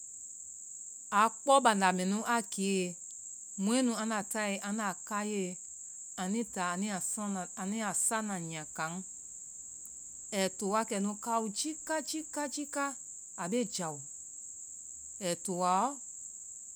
aa kpɔ banda mɛnu a kee. mɔɛ nu anda taae anda kaiyee anui taa anuyaa sana anuyaa sananya kan ai to wa kɛ nu kawo jiika jiika jiika a bee jawo, ai towaɔ,